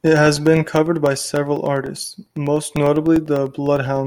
It has been covered by several artists, most notably the Bloodhound